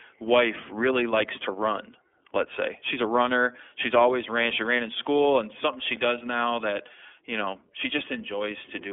wife really likes to run, let's say. She's a runner, she's always ran, she ran in school and something she does now that, you know, she just enjoys to do